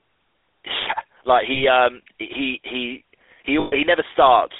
Yeah, like he um he he he he never starts